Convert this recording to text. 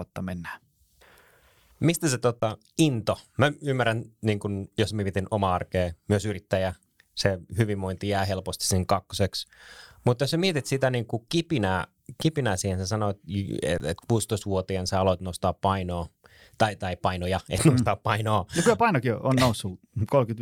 vuotta mennään. Mistä se tota, into? Mä ymmärrän, niin kun, jos mietin oma arkea, myös yrittäjä, se hyvinvointi jää helposti sen kakkoseksi. Mutta jos sä mietit sitä niin kipinää, kipinää siihen, sä sanoit, että 16 vuotiaan sä aloit nostaa painoa, tai, tai painoja, et nostaa mm. painoa. No kyllä painokin on noussut 35